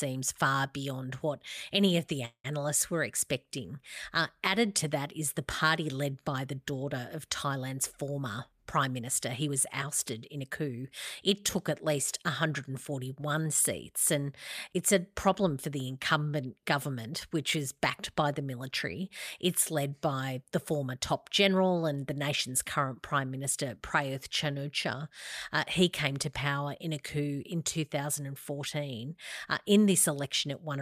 seems far beyond what any of the analysts were expecting. Uh, added to that is the party led by the daughter of Thailand's former prime minister. He was ousted in a coup. It took at least 141 seats, and it's a problem for the incumbent government, which is backed by the military. It's led by the former top general and the nation's current prime minister, Prayuth Chan-o-cha. Uh, he came to power in a coup in 2014. Uh, in this election, it won